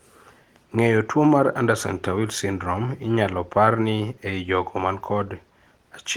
ng'eyo tuo mar Andersen Tawil syndrome inyalo par ni ei jogo man kod: achiel